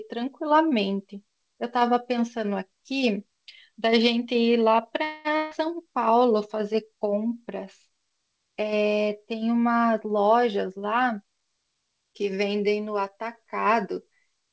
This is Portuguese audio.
tranquilamente. Eu estava pensando aqui. da gente ir lá para São Paulo fazer compras. É, tem umas lojas lá que vendem no atacado